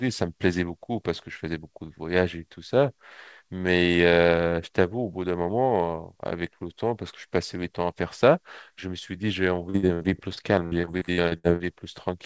Ça me plaisait beaucoup parce que je faisais beaucoup de voyages et tout ça. Mais euh, je t'avoue, au bout d'un moment, euh, avec le temps, parce que je passais huit ans à faire ça, je me suis dit, j'ai envie d'un vie plus calme, j'ai envie d'un d'un vie plus tranquille.